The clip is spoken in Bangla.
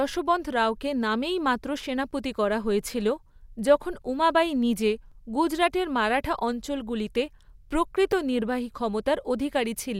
যশবন্ত রাওকে নামেই মাত্র সেনাপতি করা হয়েছিল, যখন উমাবাঈ নিজে গুজরাটের মারাঠা অঞ্চলগুলিতে প্রকৃত নির্বাহী ক্ষমতার অধিকারী ছিলেন।